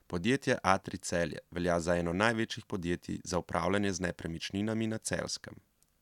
Podjetje Atrij Celje velja za eno največjih podjetij za upravljanje z nepremičninami na Celjskem.